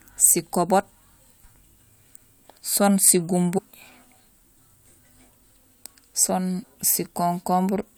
sikoboot, soon sigumbuuj, soon sikonkomberee,